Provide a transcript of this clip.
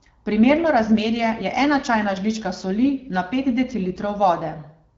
Primerno razmerje je ena čajna žlička soli na pet decilitrov vode.